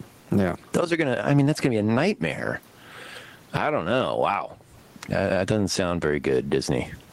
Yeah. Those are going to, I mean, that's going to be a nightmare. I don't know. Wow. That, that doesn't sound very good, Disney.